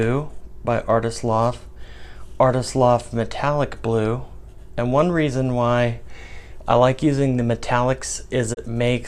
Blue by Artist Loft, Artist Loft Metallic Blue. And one reason why I like using the metallics is it makes